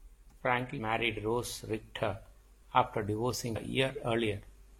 Franklin married Rose Richter after divorcing a year earlier.